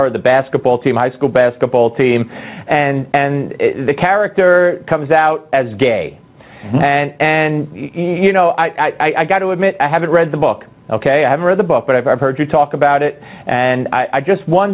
of the basketball team, high school basketball team, and and the character comes out as gay. Mm-hmm. And and you know, I, I, I got to admit, I haven't read the book. Okay, I haven't read the book, but I've, I've heard you talk about it, and I, I just